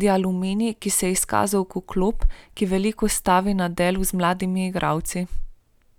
Aluminij, ki se je izkazal kot klub, ki veliko stavi na delo z mladimi igralci.